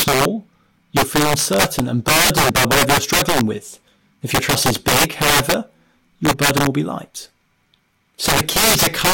small, you'll feel uncertain and burdened by whatever you're struggling with. If your trust is big, however, your burden will be light. So, the key to